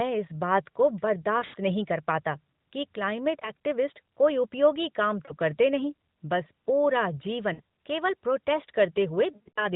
इस बात को बर्दाश्त नहीं कर पाता कि क्लाइमेट एक्टिविस्ट कोई उपयोगी काम करते नहीं, बस पूरा जीवन केवल प्रोटेस्ट करते हुए बिता